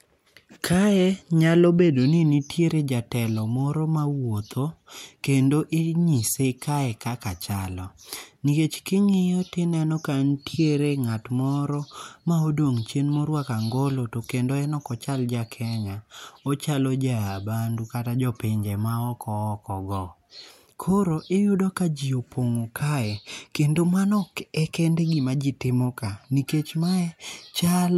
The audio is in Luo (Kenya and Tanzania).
Kae nyalo bedo ni nitiere jatelo moro ma wuotho. Kendo inyise kae kaka chalo. Nikech king'iyo tineno ka nitiere ng'at moro ma odong' chieng' morwako angolo to kendo en ok ochal ja Kenya. Ochalo jaa bandu kata jo pinje ma oko oko go. Koro iyudo ka ji opong'o kae. Kendo mando e kende gima ji timo ka. Nikech mae chalo